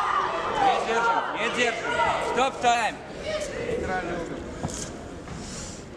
time.